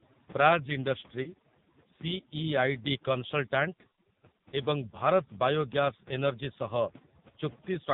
'Praj industry', 'C. E. I. D. Consultant' ଏବଂ 'Bharat biogas energy' ସହ ଚୁକ୍ତି